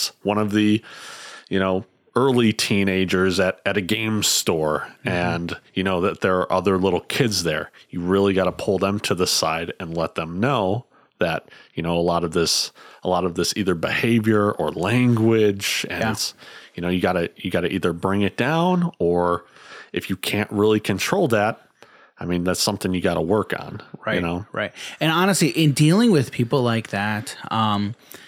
one of the, you know, early teenagers at, at a game store mm-hmm. and you know that there are other little kids there you really got to pull them to the side and let them know that you know a lot of this a lot of this either behavior or language and yeah. it's you know you got to you got to either bring it down or if you can't really control that i mean that's something you got to work on right you know right and honestly in dealing with people like that um